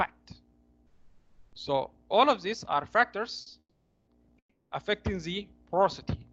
packed. So all of these are factors affecting the porosity.